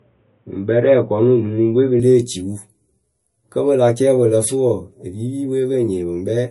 Mɨŋ kpɛrɛ wɨ kɔnʊ omumuŋpǝ we pɨ lée ciu Kǝ́ pɨ la cɛ pɨ lǝ fɨ wɔɔ, epiipiipǝ we pɨ ŋ nyɩŋ, pɨ ŋkpɛ